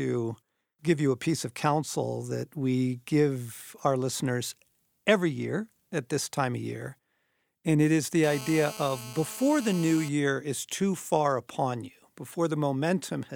to give you a piece of counsel that we give our listeners every year at this time of year. And it is the idea of before the new year is too far upon you, before the momentum